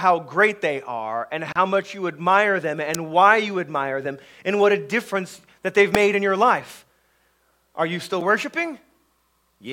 how great they are and how much you admire them and why you admire them and what a difference that they've made in your life. Are you still worshiping?